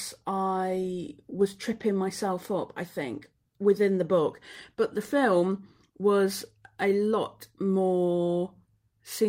I was tripping myself up, I think, within the book. But the film was a lot more